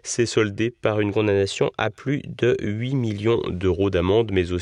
s'est soldé par une condamnation à plus de 8 millions d'euros d'amende, mais